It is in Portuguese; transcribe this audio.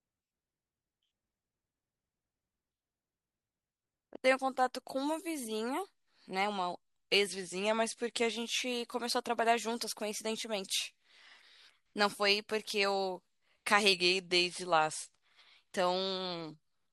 Eu tenho contato com uma vizinha, né? Uma ex-vizinha, mas porque a gente começou a trabalhar juntas, coincidentemente. Não foi porque eu carreguei desde lá. Então,